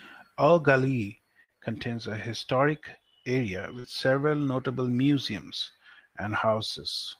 Eau Gallie contains a historic area with several notable museums and houses.